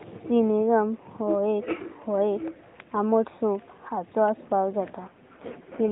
sinigang हो एक आंबट सूपा हांचो असापावा जाता